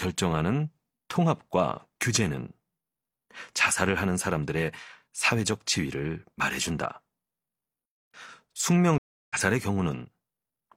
결정하는 통합과 규제는 자살을 하는 사람들의 사회적 지위를 말해준다. 숙명적 자살의 경우는